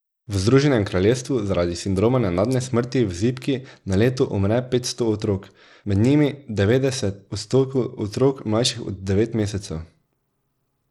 V Združenem kraljestvu zaradi sindroma nenadne smrti v zibki na leto umre petsto otrok, med njimi devetdeset odstotkov otrok, mlajših od devet mesecev.